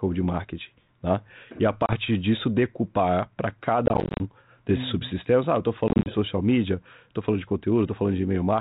ou de marketing? Né? E a partir disso, decupar para cada um desses uhum. subsistemas. Ah, eu estou falando de social media, estou falando de conteúdo, estou falando de e-mail